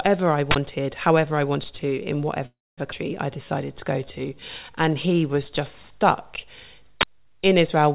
whatever I wanted, however I wanted to, in whatever country I decided to go to. And he was just stuck in Israel